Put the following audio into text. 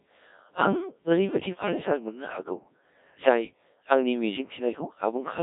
आं ओरैबादि फार्निचार मोननो हागौ, जाय आंनि मिजिं थिनायखौ आबुं